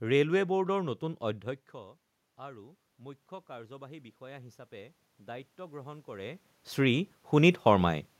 railway বৰ্ডৰ নতুন অধ্যক্ষ আৰু মুখ্য কাৰ্যবাহী বিষয়া হিচাপে দায়িত্ব গ্ৰহণ কৰে শ্ৰী সুনীত শৰ্মাই